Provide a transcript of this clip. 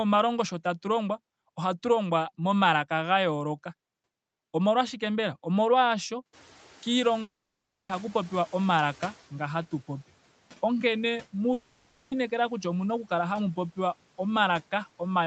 nomomalongo sho tatu longwa ohatu longwa momalaka ga yooloka. Omolwashike mbela? Omolwaashoka kiilongo ihaku popiwa omalaka nga hatu popi. Onkene muuyuni inekela kutya omuna oku kala hamu popiwa omalaka